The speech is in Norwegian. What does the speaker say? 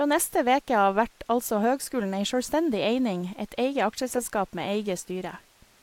Frå neste veke av vert altså høgskulen ei sjølvstendig eining, eit eige aksjeselskap med eige styre.